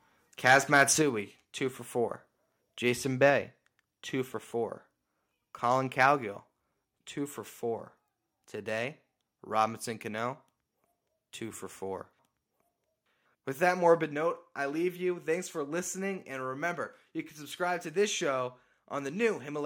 Kaz Matsui, 2 for 4. Jason Bay, 2 for 4. Collin Cowgill, 2 for 4. Today, Robinson Cano, 2 for 4. With that morbid note, I leave you. Thanks for listening. And remember, you can subscribe to this show on the new Himalaya